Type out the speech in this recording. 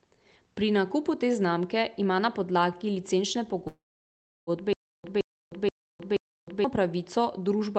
Pri nakupu te znamke ima na podlagi licenčne pogodbe pravico družba